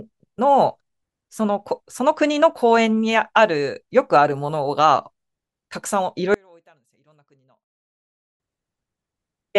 の、そのこ、その国の公園にある、よくあるものがたくさんいろいろ置いてあるんですよ、いろんな国の。で、